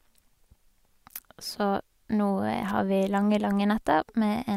Så nå har vi lange, lange netter med